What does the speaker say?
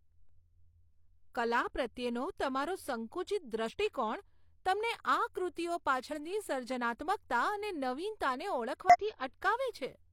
કલા પ્રત્યેનો તમારો સંકુચિત દૃષ્ટિકોણ તમને આ કૃતિઓ પાછળની સર્જનાત્મકતા અને નવીનતાને ઓળખવાથી અટકાવે છે.